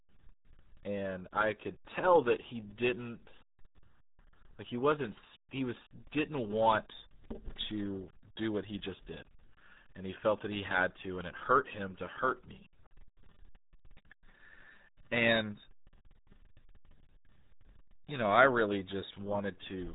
And I could tell that he didn't like he wasn't he was didn't want to do what he just did. And he felt that he had to and it hurt him to hurt me. And you know, I really just wanted to